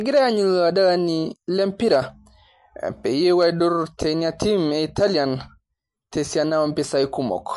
Kegirae aanyu ilo adalani le mpira peyieu eidur teina tim italian tesiani ompisai kumok